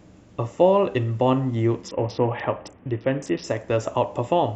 a fall in bond yields also helped defensive sectors outperform